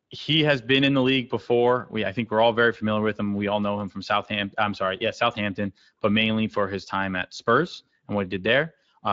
he has been in the league before. We I think we're all very familiar with him. We all know him from Southampton. I'm sorry, yeah, Southampton, but mainly for his time at Spurs and what he did there. Uh,